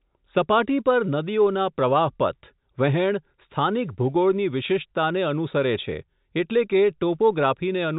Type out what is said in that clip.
સપાટી પર નદીઓના પ્રવાહપથ, વહેંણ સ્થાનિક ભૂગોળની વિશિષ્ટતાને અનુસરે છે, એટલે કે ટોપોગ્રાફી ને